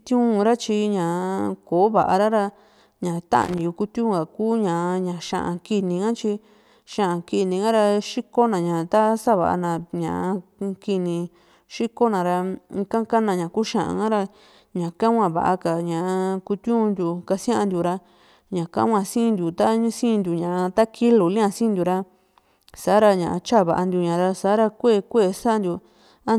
sitiura tyi ko´vara ra ña tani yu kutiuka kuu ña xa´an kini ka tyi xa´an kini hará xiko na ña ta savaa na kini xikona ra ika ka´na ñaku xa´an ka ra ña´ka hua va´a ka ña kutiuntiu kasiantiu ra ñaka hua sintiu ta sintiu ña kilulia sintiu ra sa´ra tyavantiua ra sa´ra kue kue saantiu a